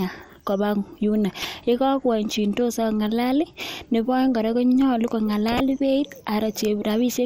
koba yuuno yekakoanchindos Ako ng'alal ih bek rabisiek